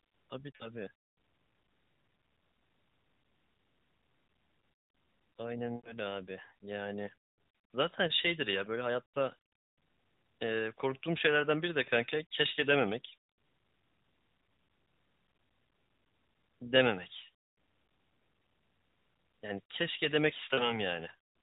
tabii tabii. Aynen öyle abi. Yani zaten şeydir ya böyle hayatta e, korktuğum şeylerden biri de kanka keşke dememek, dememek. Yani keşke demek istemem yani.